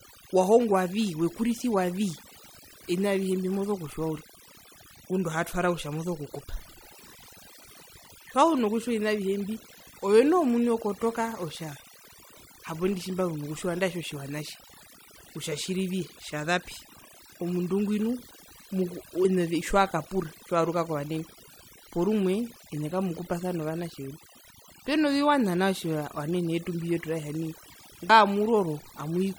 Wahongwavii wekurisiwavii ovina avihe mbi moso kutjiwa uriri ngundo hatwara kokutja moso kukupa tjiwazu nokutjiwa ovina avihe mbi ove noho omuni okotoka otja hapo indi tjimbazu nokutjiwa andae itjo tjiwana tji kutja tjirivii tjazapi omundu ngwi nu moku tjiwakapura tjiwaruka kovanene porumwe ene kamukupasana ovanatje uriri peno viwana nao tjiva ovanene vetu mbiveturaera kutja nai ngaamuroro amwiiko